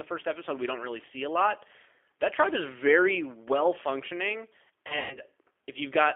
first episode, we don't really see a lot. That tribe is very well functioning. And if you've got